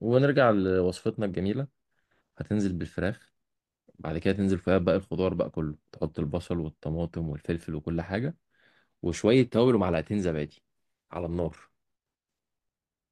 ونرجع لوصفتنا الجميله هتنزل بالفراخ بعد كده تنزل فيها باقي الخضار بقى كله تحط البصل والطماطم والفلفل وكل حاجة وشوية توابل ومعلقتين زبادي على النار